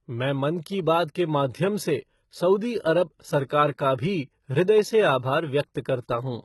मैं मन की बात के माध्यम से सऊदी अरब सरकार का भी ह्रदय से आभार व्यक्त करता हूँ।